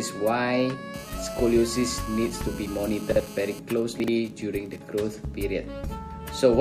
is why scoliosis needs to be monitored very closely during the growth period. So what